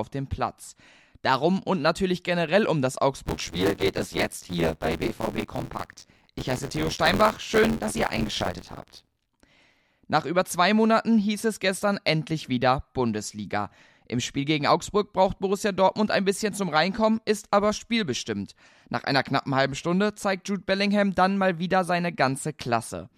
dem Platz. Darum und natürlich generell um das Augsburg-Spiel geht es jetzt hier bei BVB Kompakt. Ich heiße Theo Steinbach, schön, dass ihr eingeschaltet habt. Nach über zwei Monaten hieß es gestern endlich wieder Bundesliga. Im Spiel gegen Augsburg braucht Borussia Dortmund ein bisschen zum Reinkommen, ist aber spielbestimmt. Nach einer knappen halben Stunde zeigt Jude Bellingham dann mal wieder seine ganze Klasse.